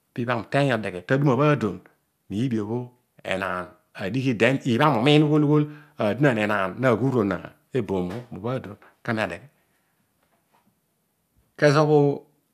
pobho aami mteiy odeghe to bho aduma bho aadon. miibi obho enaan aru adighio then ibha ami umiin naughol enaan na ghughion na ueboom obho aadon kaami adeghe kezo bho